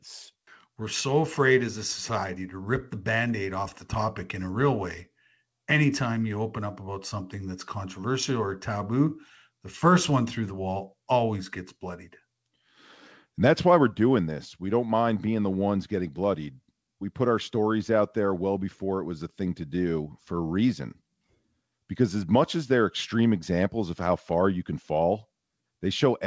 We're so afraid as a society to rip the band aid off the topic in a real way. Anytime you open up about something that's controversial or taboo, the first one through the wall always gets bloodied. And that's why we're doing this. We don't mind being the ones getting bloodied. We put our stories out there well before it was a thing to do for a reason because as much as they're extreme examples of how far you can fall, they show